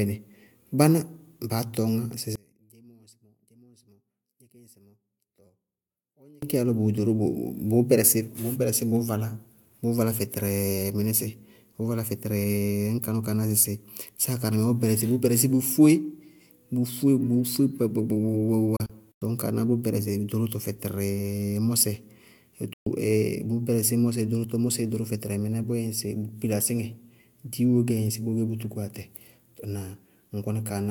báná, baá tɔñŋá sɩsɩ dzeémɔ wɛ ŋsɩmɔɔ dzeémɔ yɛ ŋsɩmɔɔ, gníkɩ ŋsɩmɔɔ, tɔɔ ɔ gníkɩ ya lɔ bʋ ɖoró bo, bʋʋ bɛrɛsɩ, bʋʋ bɛrɛsɩ bʋʋ valá fɛtɛrɛɛɛ mɩnɩsɩɩ, bʋʋ valá fɛtɛrɛɛɛ ŋñ kañ kaa ná sɩ sáa karɩmɛ bʋʋ bɛrɛsɩ bʋʋ bɛrɛsɩ bʋʋ fóe, bʋʋ fóe gbaagba gbaagba gbaagba, tɔɔ ññ kaa ná bʋʋ bɛrɛsɩ ɖorótɔ fɛtɛrɛɛɛ mɔsɛ etʋ bʋʋ bɛrɛsɩ mɔsɛ ɖʋrʋtɔ mɔsɛɛ yɛ ŋsɩ bʋ kpilasí ŋɛ dziiwoó kaa yɛ ŋsɩ bʋʋ gɛ bʋ tuku atɛ, ŋnáa? Ŋñ kɔní kaaná